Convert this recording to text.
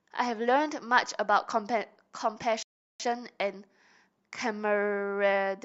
I have learned much about compassion and camaraderie